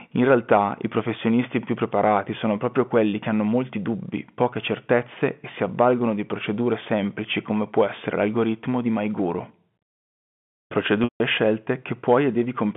In realtà i professionisti più preparati sono proprio quelli che hanno molti dubbi, poche certezze e si avvalgono di procedure semplici come può essere l'algoritmo di MyGuru. Procedure e scelte che puoi e devi